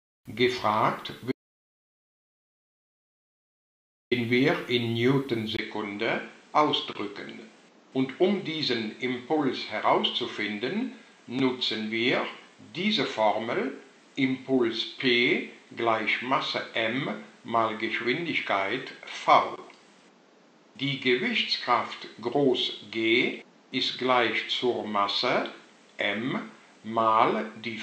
Gefragt den wir in Newtonsekunde ausdrücken. Und um diesen Impuls herauszufinden, nutzen wir diese Formel Impuls p gleich Masse m mal Geschwindigkeit v. Die Gewichtskraft groß G ist gleich zur Masse m mal die